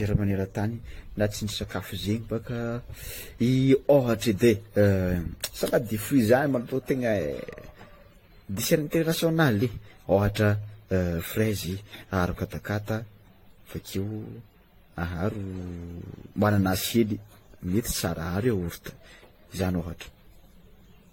magneratany na tsindrintsakafo zegny bôka: io ôhatra edy e salade de fruit zany mato tegna desera internasionaly ôhatra frèzy aharo katakataka avekeo aharo magnanasy hely mety tsara aharo yaourt zany ohatra.